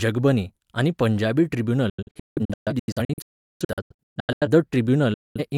जगबनी आनी पंजाबी ट्रिब्यून हीं पंजाबी दिसाळीं चड विकतात जाल्यार द ट्रिब्यून हें